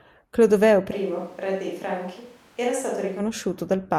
Clodoveo I, re dei Franchi, era stato riconosciuto dal